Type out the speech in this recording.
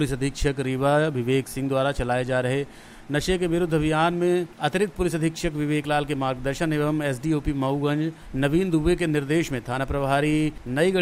police अधीक्षक रीवा विवेक सिंह द्वारा चलाए जा रहे नशे के विरुद्ध अभियान में अतिरिक्त पुलिस अधीक्षक विवेक लाल के मार्गदर्शन एवं एसडीओपी मऊगंज नवीन दुबे के निर्देश में थाना प्रभारी नई